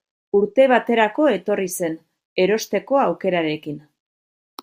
Urte baterako etorri zen, erosteko aukerarekin.